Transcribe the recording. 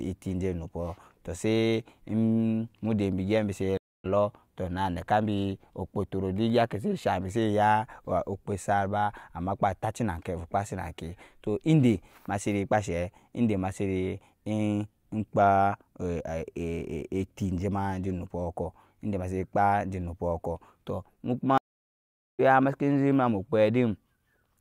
etɛ injɛ omupɔɔ mudɛi bi gɛp bisi lalɔɔ tɔɔ na nɛkabi okpɔ tɔrɔ duk egya nkɛ shi shang bisi ya okpɛ sat ba amakpa tachi nakɛ tɔɔ inde masiri kpashɛ enkpa eti jɛma jɛ nupɔɔ kɔɔ tɔɔ musuku ya ma zɛk ma amukpɛ din